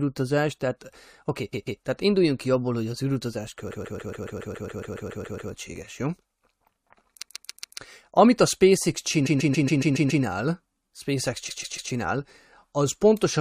űrutazás, tehát oké, okay, tehát induljunk ki abból, hogy az űrutazás költséges, jó? Amit a SpaceX csinál, SpaceX csinál, az pontosan